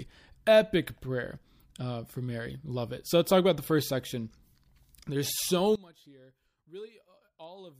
Epic prayer uh, for Mary. Love it. So let's talk about the first section. There's so much here. Really, uh, all of